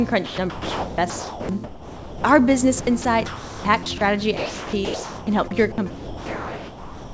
crunch numbers with the best of them, but our business insights and tax strategy expertise can help your company thrive.